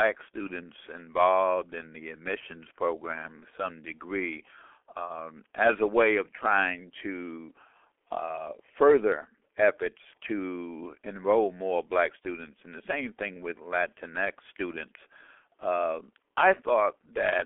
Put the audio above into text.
black students involved in the admissions program to some degree um, as a way of trying to uh, further efforts to enroll more black students. And the same thing with Latinx students. Uh, I thought that